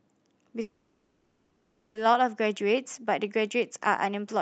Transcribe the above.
lot of graduates but the graduates are unemployed